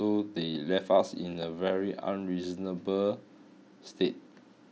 so they left us in a very unreasonable state